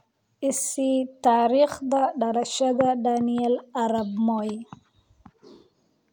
i sii taariikhda dhalashada daniel arap moi